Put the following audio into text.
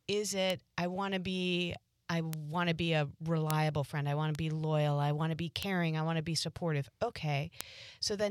Is it, I want to be I want to be a reliable friend. I want to be loyal. I want to be caring. I want to be supportive. Okay. So then,